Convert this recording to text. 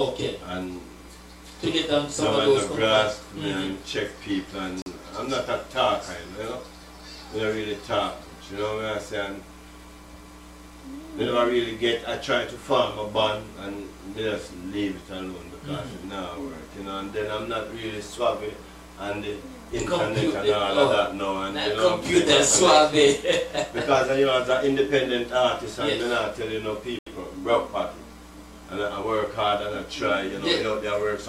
okay and I'm them some, of those grass mm -hmm. and check people and I'm not a talker, you know. I don't really talk much, you know what I'm saying? You know, I really get, I try to form a bond and just leave it alone because mm -hmm. it not work, you know, and then I'm not really swabby and the internet and all of that oh. now. And, you know, computer swabby. because, you know, as an independent artist, I'm yes. not telling you know, people, broke people and I work hard and I try, you know, yeah. out there I work so